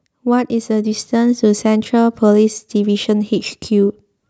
what is the distance to Central Police Division H Q